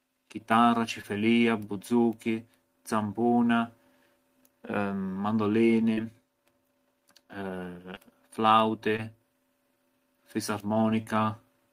Kitara, çiftelia, buxuki, xampuna. mandolini, flauti, fisarmonika,